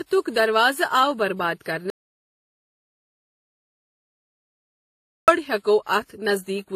عمارتٗك دروازٕ آو برباد كرنہٕ كھو٘ڈ ہیكو٘ اتھ نزدیك